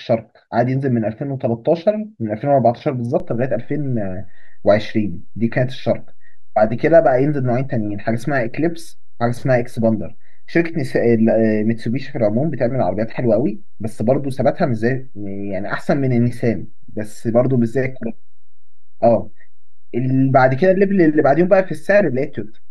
الشرق عاد ينزل من 2013 من 2014 بالظبط لغايه 2020 دي كانت الشرق بعد كده بقى ينزل نوعين تانيين حاجه اسمها اكليبس حاجه اسمها اكسباندر شركة نس- ال- آه، ميتسوبيشي في العموم بتعمل عربيات حلوة قوي بس برضو ثباتها مش زي يعني أحسن من النيسان بس برضو مش زي اه ال- بعد كده الليفل اللي بعديهم بقى في السعر اللي هي التويوتا